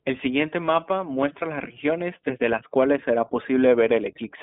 El siguiente mapa muestra las regiones desde las cuales será posible ver el eclipse.